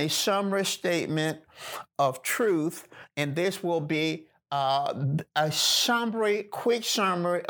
a summary statement of truth, and this will be uh, a summary, quick summary